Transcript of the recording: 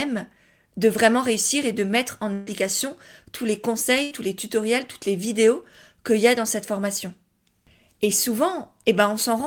de vraiment réussir et de mettre en application tous les conseils, tous les tutoriels, toutes les vidéos qu'il y a dans cette formation. Et souvent, eh ben, on s'en rend